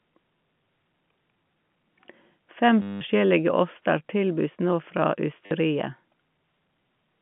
Fem forskjellige oster tilbys nå fra ysteriet.